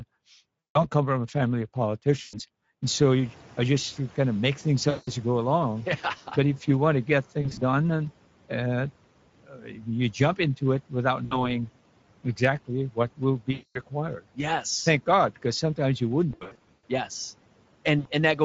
don't come from a family of politicians, and so you are just kind of make things as you go along. Yeah. But if you want to get things done, then uh, uh, you jump into it without knowing exactly what will be required. Yes. Thank God, because sometimes you wouldn't do it. Yes. And and that goes